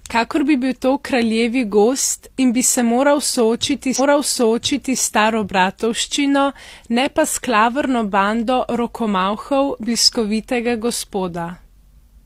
Kakor bi bil to kraljevi gozd in bi se moral soočiti s staro Bratovščino, ne pa s klavrno bando rokomavhov bliskovitega gospoda.